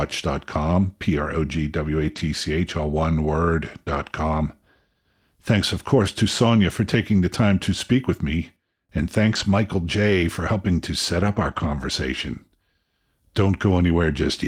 progwatch.com, P R O G W A T C H, all one word, dot com. Thanks, of course, to Sonja for taking the time to speak with me, and thanks, Michael J., for helping to set up our conversation. Don't go anywhere just